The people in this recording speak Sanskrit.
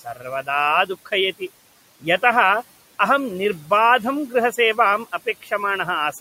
सर्वदा दुःखयति, यतः अहं निर्बाधं गृहसेवाम् अपेक्षमाणः आसम्।